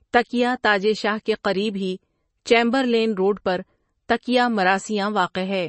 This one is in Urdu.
تکیہ تاجے شاہ کے قریب ہی چیمبرلین روڈ پر تکیہ مراثیاں واقع ہے ۔